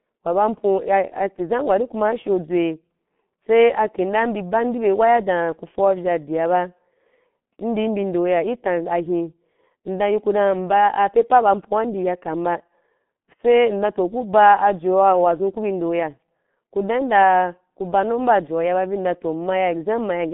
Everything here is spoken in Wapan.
wa ba ampuu ya ah exam wa rí kuma ashow adzuí saí a kinde bí ban i bye waya dan ku foa vya dia ba mbi mba nde ya i tam ahin ndan yi ku dam mba apaper ba ampua ndi ya kam ba sai ndem too ku ba ajoa wa zun ku bi nde ku ya, ku dan yim dan ku ba number ajoa ya ba vii a dan to mma ya exam mma ya ndi